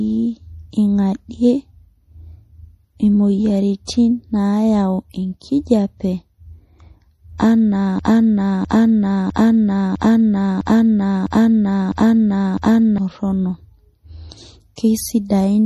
ing'adie imoyiaritin nayau enkijape, anaa torrono. Kesidain